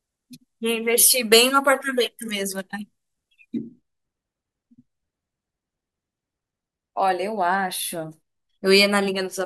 E investir bem no apartamento mesmo, né? Olha, eu acho. Eu ia na linha dos